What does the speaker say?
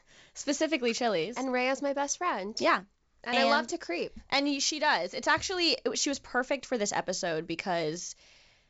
Specifically Chili's. And is my best friend. Yeah. And, and I love to creep. And she does. It's actually, she was perfect for this episode because